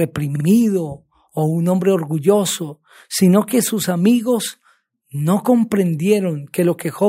reprimido o un hombre orgulloso, sino que sus amigos no comprendieron que lo que Job